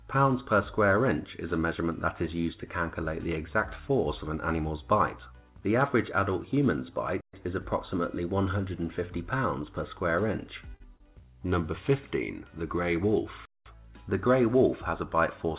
Pounds per square inch is a measurement that is used to calculate the exact force of an animal's bite. The average adult human's bite is approximately 150 pounds per square inch. Number 15. The Grey Wolf the grey wolf has a bite force